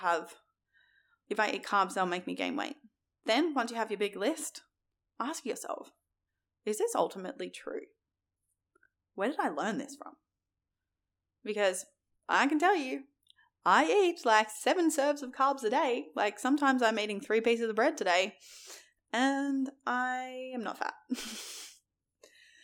have. If I eat carbs, they'll make me gain weight. Then, once you have your big list, ask yourself, is this ultimately true? where did I learn this from? Because I can tell you, I eat like seven serves of carbs a day. Like sometimes I'm eating three pieces of bread today, and I am not fat.